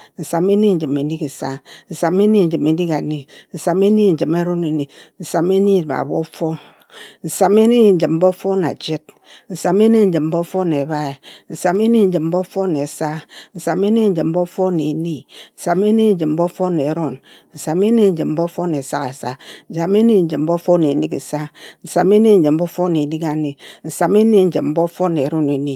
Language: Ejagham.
nsam eni njim enigisa, nsam eni njim enigani, nsam eni njim eroneni, nsam eni na bofo, nsam eni njim bofo na jit, nsam eni njim bofo na ebhae, nsam eni njim bofo na esa, nsam eni njim bofo na eni, nsam eni njim bofo na eron, nsam eni njim bofo na esagasa, nsam eni njim bofo na enigisa, nsam eni njim bofo na enigani, nsam eni njim bofo na eroneni,